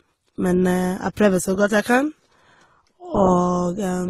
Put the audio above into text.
Men jeg prøver så godt jeg kan og